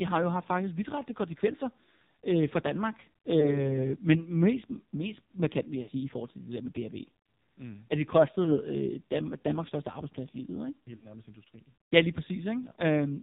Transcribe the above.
de har jo haft faktisk vidtrættede konsekvenser øh, for Danmark. Øh, men mest, mest markant vil jeg sige i forhold til det der med BRV. Mm. At det kostede øh, Dan- Danmarks største arbejdsplads livet, ikke? Hele nærmest industri. Ja, lige præcis, ikke? Ja. Øh,